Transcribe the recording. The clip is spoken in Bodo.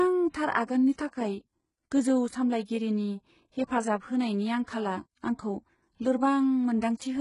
गोनांथार आगाननि थाखाय गोजौ सामलायगिरिनि हेफाजाब होनायनि आंखालआ आंखौ लोरबां मोन्दांथि